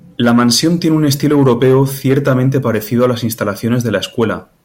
La mansión tiene un estilo europeo ciertamente parecido a las instalaciones de la escuela.